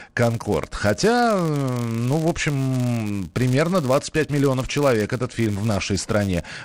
Конкорд». Хотя, ну, в общем, примерно 25 миллионов человек этот фильм в нашей стране